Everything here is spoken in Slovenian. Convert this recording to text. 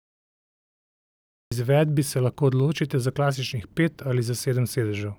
izvedbi se lahko odločite za klasičnih pet ali za sedem sedežev.